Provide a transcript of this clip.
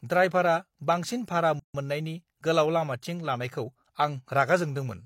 ड्राइभारआ बांसिन भारा मोन्नायनि गोलाव लामाथिं लानायखौ आं रागा जोंदोंमोन।